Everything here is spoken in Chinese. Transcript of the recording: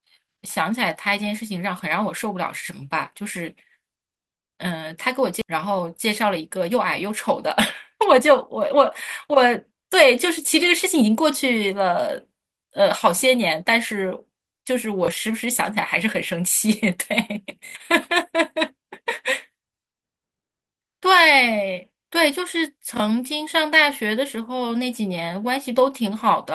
想起来他一件事情让很让我受不了是什么吧？就是，嗯、他给我介然后介绍了一个又矮又丑的，我就我我我对，就是其实这个事情已经过去了，呃，好些年，但是。就是我时不时想起来还是很生气，对。对对，就是曾经上大学的时候那几年关系都挺好